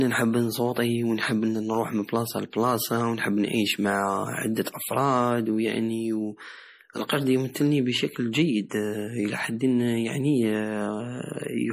نجب نصوطي ونحب نروح مل بلاصة للبلاصة ونحب نعيش مع عدة افراد ويعني القرد يمتلني بشكل جيد لي حد يعني